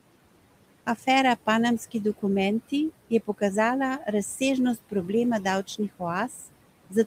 Afera Panamski dokumenti je pokazala razsežnost problema davčnih oaz, zato